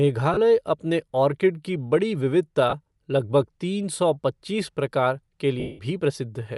मेघालय अपने ऑर्किड की बड़ी विविधता, लगभग तीन सौ पच्चीस प्रकार, के लिए भी प्रसिद्ध है।